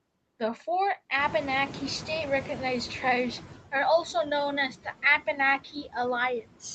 The four Abenaki state-recognized tribes are also known as the Abenaki Alliance.